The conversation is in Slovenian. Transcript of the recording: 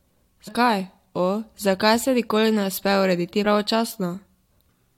Zakaj, o, zakaj se nikoli ne uspe urediti pravočasno?